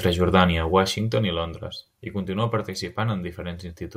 entre Jordània, Washington i Londres, i continua participant amb diferents